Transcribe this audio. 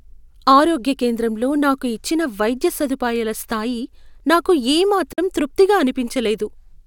ఆరోగ్య కేంద్రంలో నాకు ఇచ్చిన వైద్య సదుపాయాల స్థాయి నాకు ఏమాత్రం తృప్తిగా అనిపించలేదు.